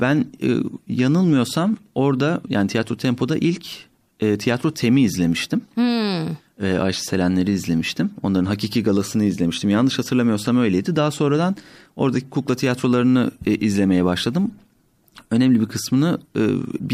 Ben e, yanılmıyorsam orada yani tiyatro tempoda ilk e, tiyatro temi izlemiştim. Hmm. E, Ayşe Selenleri izlemiştim. Onların hakiki galasını izlemiştim. Yanlış hatırlamıyorsam öyleydi. Daha sonradan oradaki kukla tiyatrolarını e, izlemeye başladım. Önemli bir kısmını e,